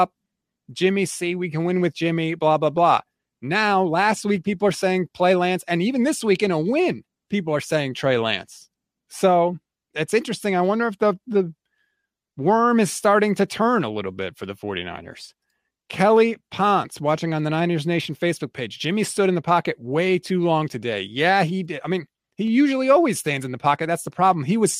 up, Jimmy C, we can win with Jimmy, blah, blah, blah. Now, last week, people are saying play Lance. And even this week in a win, people are saying Trey Lance. So it's interesting. I wonder if the, the worm is starting to turn a little bit for the 49ers. Kelly Ponce watching on the Niners Nation Facebook page. Jimmy stood in the pocket way too long today. Yeah, he did. I mean, he usually always stands in the pocket. That's the problem. He was